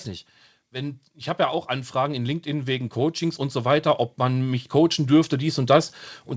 nicht. Wenn, ich habe ja auch Anfragen in LinkedIn wegen Coachings und so weiter, ob man mich coachen dürfte, dies und das. Und dann